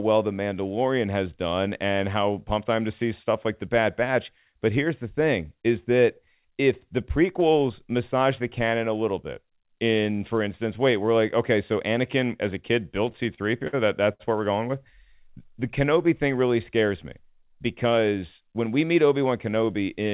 well The Mandalorian has done and how pumped I am to see stuff like The Bad Batch. But here's the thing is that if the prequels massage the canon a little bit, in for instance, wait, we're like, okay, so Anakin as a kid built C3PO, that, that's where we're going with. The Kenobi thing really scares me because when we meet Obi-Wan Kenobi in